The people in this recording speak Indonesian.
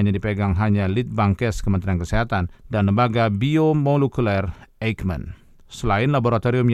hanya dipegang hanya Litbangkes Kementerian Kesehatan dan lembaga biomolekuler Eijkman. Selain laboratorium